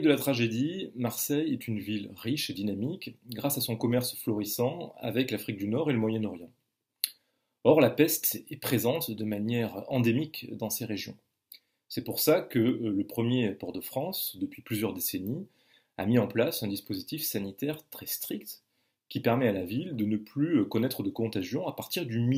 de la tragédie, Marseille est une ville riche et dynamique grâce à son commerce florissant avec l'Afrique du Nord et le Moyen-Orient. Or, la peste est présente de manière endémique dans ces régions. C'est pour ça que euh, le premier port de France, depuis plusieurs décennies, a mis en place un dispositif sanitaire très strict qui permet à la ville de ne plus euh, connaître de contagion à partir du